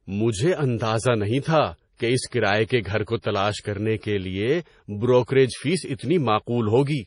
مجھے اندازہ نہیں تھا کہ اس کرایے کے گھر کو تلاش کرنے کے لیے بروکریج فیس اتنی معقول ہوگی!